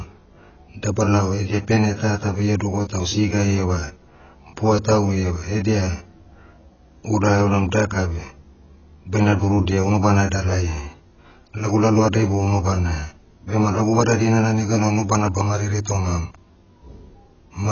daba lao edia pene tata baia dogoa tao siga ieva, buatau ieva edia, ura euram daka beh, baina durudia unubana dalai. Lagu lalohadai bo unubana. Bema lagu vara dinana neganai unubana bamarere tomam.